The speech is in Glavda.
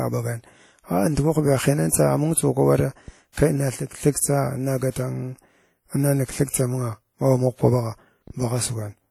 aɓagan ah ndukwah biya hinantsa amugtsaw kwaɓars kai inna thik thiksa a gatan inna ning thiksa amung haba mung kwaɓagha bagh sugwan